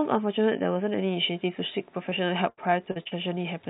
unfortunate that there wasn't any initiative to seek professional help prior to the tragedy happening